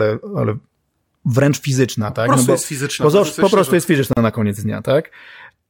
ale, ale wręcz fizyczna, tak? Po prostu no bo, jest fizyczna. Bo, po, po prostu jest fizyczna na koniec dnia, tak?